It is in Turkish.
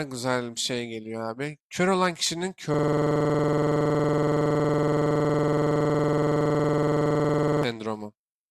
güzel bir şey geliyor abi. Kör olan kişinin körlüğünü sendromu.